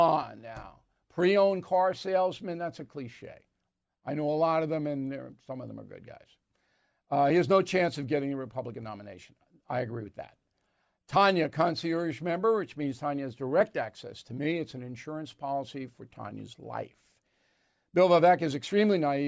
on now. Pre owned car salesman, that's a cliche. I know a lot of them, and some of them are good guys. Uh, he has no chance of getting a Republican nomination. I agree with that. Tanya, concierge member, which means Tanya has direct access to me. It's an insurance policy for Tanya's life. Bill is extremely naive